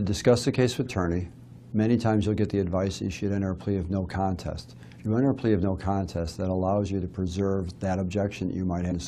discuss the case with attorney. Many times you'll get the advice that you should enter a plea of no contest. If you enter a plea of no contest, that allows you to preserve that objection that you might have to